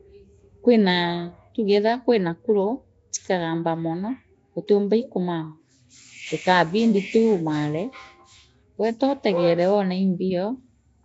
bwinaa tugeethira bwina kuru chikagaamba mono utiumba ii kumama ikabindi tu uumare weetotegere wone imbio